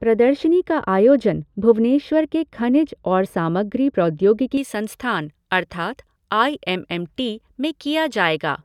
प्रदर्शनी का आयोजन भुवनेश्वर के खनिज और सामग्री प्रौद्योगिकी संस्थान अर्थात् आई एम एम टी में किया जाएगा।